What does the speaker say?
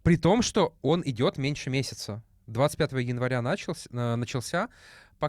При том, что он идет меньше месяца. 25 января начался, э, начался